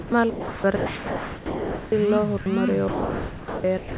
Isticmaalka waxbarashada loo horumariyo beeraha.